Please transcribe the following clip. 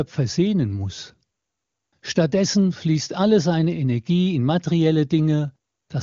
Schöpfer sehnen muss. Stattdessen fließt alle seine Energie in materielle Dinge, das